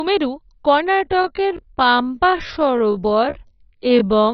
সুমেরু কর্ণাটকের পাম্পা সরোবর এবং